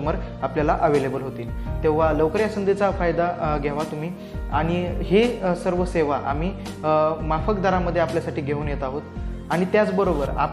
आपल्याला अवेलेबल होतील तेव्हा लवकर या संधीचा फायदा घ्यावा तुम्ही आणि हे सर्व सेवा आम्ही माफक दरामध्ये आपल्यासाठी घेऊन येत आहोत आणि त्याचबरोबर आपण